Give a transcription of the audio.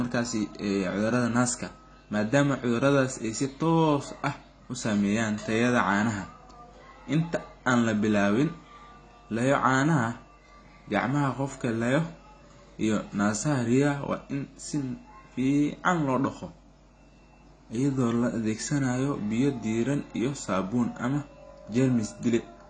iyada oo la adhegsanaya biyo iyo sabun